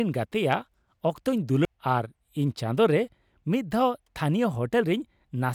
ᱜᱟᱛᱮᱭᱟ ᱚᱠᱛᱚᱧ ᱫᱩᱞᱟᱹᱲᱟᱜᱼᱟ ᱟᱨ ᱤᱧ ᱪᱟᱸᱫᱳ ᱨᱮ ᱢᱤᱫᱼᱫᱷᱟᱣ ᱛᱷᱟᱹᱱᱤᱭᱚ ᱦᱳᱴᱮᱞ ᱨᱤᱧ